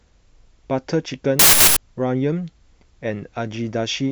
Butter Chicken Ramyeon and Agedashi